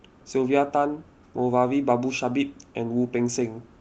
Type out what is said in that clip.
Sylvia Tan Moulavi Babu Sahib and Wu Peng Seng